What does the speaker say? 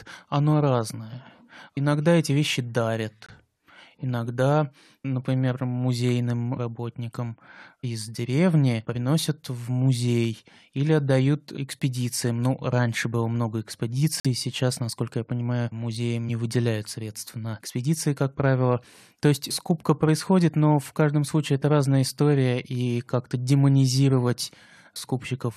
Оно разное. Иногда эти вещи дарят. Иногда, например, музейным работникам из деревни приносят в музей или отдают экспедициям. Ну, раньше было много экспедиций, сейчас, насколько я понимаю, музеям не выделяют средств на экспедиции, как правило. То есть скупка происходит, но в каждом случае это разная история, и как-то демонизировать скупщиков